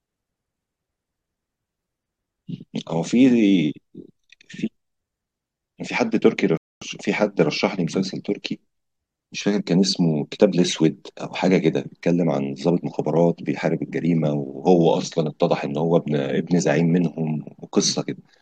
هو في في في حد تركي رش... في حد رشح لي مسلسل تركي مش فاكر كان اسمه كتاب الاسود او حاجه كده بيتكلم عن ضابط مخابرات بيحارب الجريمه وهو اصلا اتضح ان هو ابن ابن زعيم منهم وقصه كده